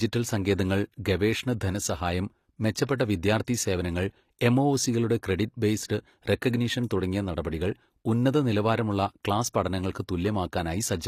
digital സങ്കേതങ്ങൾ, ഗവേഷണധനസഹായം, മെച്ചപ്പെട്ട വിദ്യാർത്ഥി സേവനങ്ങൾ, എംഒഒസികളുടെ ക്രെഡിറ്റ് ബേസ്ഡ് റെക്കഗനീഷൻ തുടങ്ങിയ നടപടികൾ ഉന്നത നിലവാരമുള്ള ക്ലാസ് പഠനങ്ങൾക്ക് തുല്യമാക്കാനായി